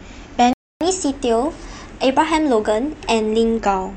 Benny Se Teo Abraham Logan and Lin Gao